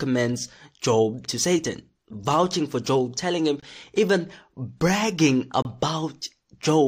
recommends Job to Satan, vouching for Job, telling him, even bragging about Job,